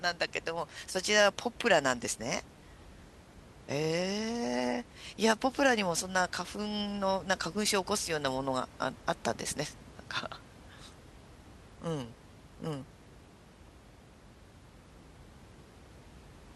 なんだけども、そちらはポプラなんですね。ええいや、ポプラにもそんな花粉の、な花粉症を起こすようなものがあ、あったんですね。なんか、うん、うん、